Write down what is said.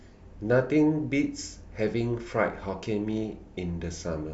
Nothing Beats having Fried Hokkien Mee in The Summer